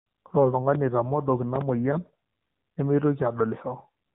ore oltung'ani oitamodok ina mweyian nemeitoki adolisho